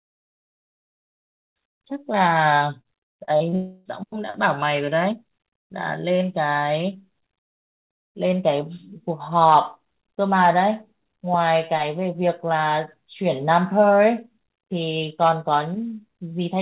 Chắc là đấy ông đã bảo mày rồi đấy. Là lên cái lên cái cuộc họp cơ mà đấy ngoài cái về việc là chuyển number ấy thì còn có gì thay